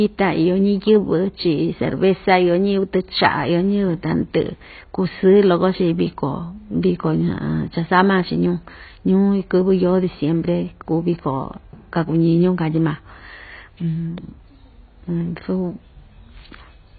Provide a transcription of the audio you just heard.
xita iyo ñiyɨvɨ chi'i cerveza iyo ñɨvɨ tɨcha'a iyo ñɨvɨ tandɨ'ɨ kusɨɨ loko‑chi viko viko cha‑sa'a maa‑chi ñuu ñuu kɨvɨ yoo diciembre kuu viko kaku ñiñú katyi ma.